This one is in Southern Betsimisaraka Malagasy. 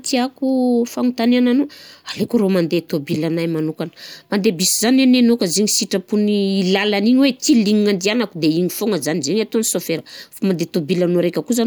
tiàko, fanontanianagnao, aleoko rô mande tômôbila agnahy manokana ande bus zany agne anao ka zegny sitrapon'ny lalagna igny hoe ty lina andianako de igny foagna zany zegny ataon'ny saofera, fa mande tômôbilanao raiky kosa